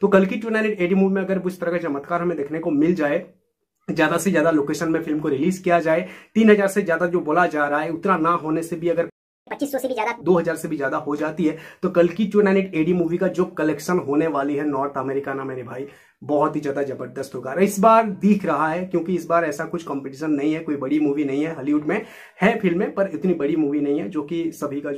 तो कल की टू नाइन एटी मूवी में अगर कुछ तरह का चमत्कार हमें देखने को मिल जाए ज्यादा से ज्यादा लोकेशन में फिल्म को रिलीज किया जाए 3000 से ज्यादा जो बोला जा रहा है उतना ना होने से भी अगर 2500 से भी ज्यादा 2000 से भी ज्यादा हो जाती है तो कल की जो नाइन एडी मूवी का जो कलेक्शन होने वाली है नॉर्थ अमेरिका ना मेरे भाई बहुत ही ज्यादा जबरदस्त होगा इस बार दिख रहा है क्योंकि इस बार ऐसा कुछ कंपटीशन नहीं है कोई बड़ी मूवी नहीं है हॉलीवुड में है फिल्में पर इतनी बड़ी मूवी नहीं है जो कि सभी का जो